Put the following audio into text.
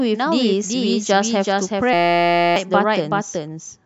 now with this we just have to press right buttons